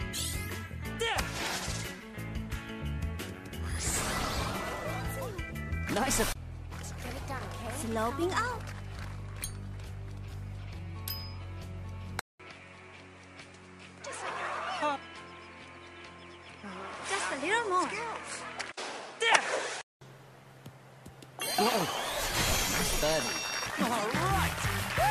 Nice approach. Sloping out. Just a little more. Skills. There. Whoa. Nice birdie.